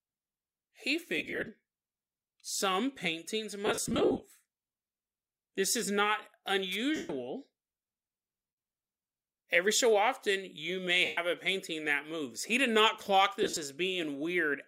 he figured some paintings must move. This is not unusual. Every so often, you may have a painting that moves. He did not clock this as being weird